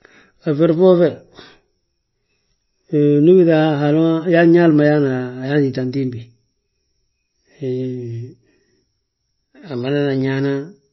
a feri foo fe, ndu ubiiŧa Haala, Ñaali ma yaana ayaantiti antimbi, hee amadna ñaana